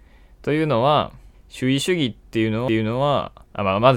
というのは主義主義っていうのはあ、まあ、まず